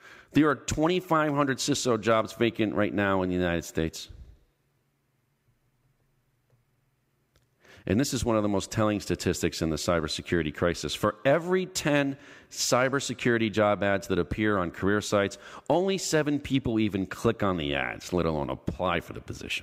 There are 2,500 CISO jobs vacant right now in the United States. And this is one of the most telling statistics in the cybersecurity crisis. For every 10 cybersecurity job ads that appear on career sites, only seven people even click on the ads, let alone apply for the position.